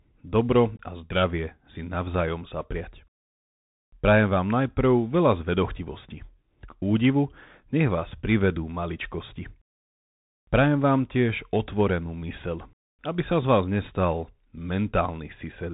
Dobro a zdravie si navzájom zapriať. Prajem vám najprv veľa zvedochtivosti. K údivu nech vás privedú maličkosti. Prajem vám tiež otvorenú mysel, aby sa z vás nestal mentálny siseľ.